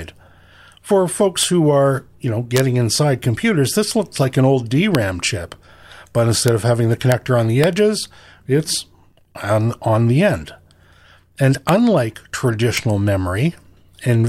For folks who are, you know, getting inside computers, this looks like an old DRAM chip, but instead of having the connector on the edges, it's on, on the end. And unlike traditional memory,